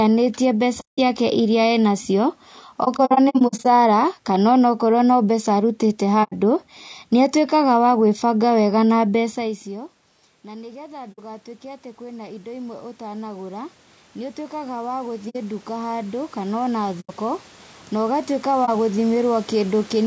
agayanĩtie mbeca ciake iria e nacio, okorwo nĩ mũcara, kana onakorwo nĩ mbeca arutĩte handũ, nĩatuĩkaga wa gwĩbanga wega na mbeca icio, na nĩgetha ndũgatuĩke atĩ kwĩna indo imwe ũtanagũra, nĩũtuĩkaga wa gũthiĩ nduka handũ, kana ona thoko, na ũgatuĩka wa gũthimĩrwo kĩndũ